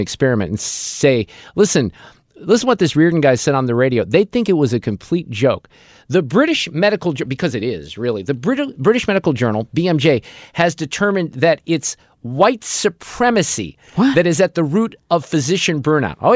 experiment and say, listen, listen what this Reardon guy said on the radio. They think it was a complete joke. The British Medical, because it is really, the Brit- British Medical Journal, BMJ, has determined that it's white supremacy what? that is at the root of physician burnout. Oh,